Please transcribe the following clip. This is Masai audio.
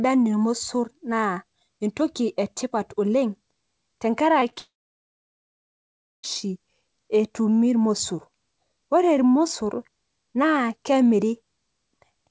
irmosor naa entoki etipat oleng .tenkaraki oshi etumi irmosor, ore irmosor naa kemiri,